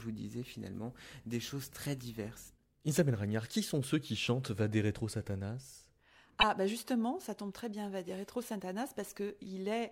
je vous disais finalement, des choses très diverses. Isabelle Ragnard, qui sont ceux qui chantent Vade Retro Satanas ah, bah justement, ça tombe très bien, va Retro Satanas, parce qu'il est,